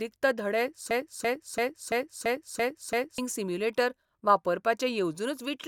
अतिरिक्त धडे सिम्युलेटर वापरपाचें येवजूनच विटलें